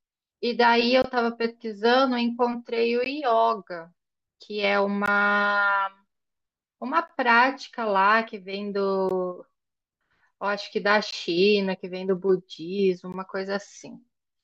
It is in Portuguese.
E daí eu tava pesquisando e encontrei o yoga, que é uma uma prática lá que vem do, eu acho que da China, que vem do budismo, uma coisa assim.